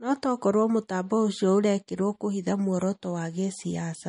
No tokorwo mũtambo ũcio ũrekĩrirwo kũhitha mũoroto wa gĩsiasa